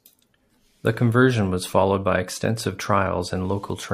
The conversion was followed by extensive trials and local training